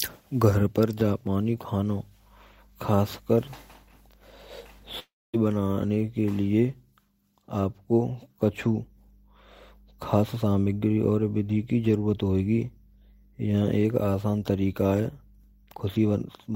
Ghar par jaapaanee khaano khaas banaane ke lie apko kchu khaas samagri vidhi ki jarurat hoyegi. Ek asan tarika hay kusi